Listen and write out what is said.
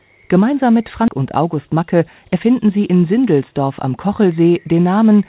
Gemeinsam mit Franz und August Macke erfinden sie in Sindelsdorf am Kochelsee den Namen